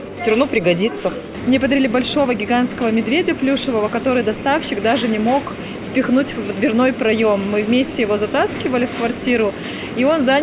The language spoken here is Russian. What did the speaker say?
Все равно пригодится. Мне подарили большого гигантского медведя плюшевого, который доставщик даже не мог впихнуть в дверной проем. Мы вместе его затаскивали в квартиру, и он занял